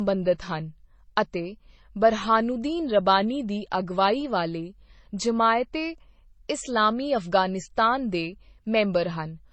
ਸਬੰਧਤ ਹਨ ਅਤੇ ਬੁਰਹਾਨੂਦੀਨ ਰੱਬਾਨੀ ਦੀ ਅਗਵਾਈ ਵਾਲੇ ਜਮਾਇਤ ਏ ਇਸਲਾਮੀ ਅਫ਼ਗ਼ਾਨਿਸਤਾਨ ਦੇ ਮੈਂਬਰ ਹਨ